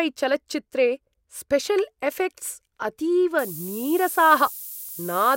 सैफ़ैचलच्चित्रे special effects अतीव नीरसाः,